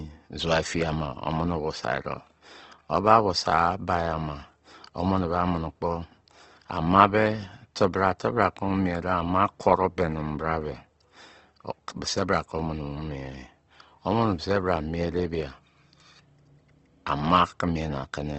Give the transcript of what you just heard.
zua efiye ama womini wasai dọ. Wo ba wasaigha bai ama. Ama be tibra tibra ki wo mọ mien da ke ama kọrẹ bẹnị mọ bra bẹ. Bisi bra ki womini mo mien yi. Womini bisi bra mien de bia, amaa ki mien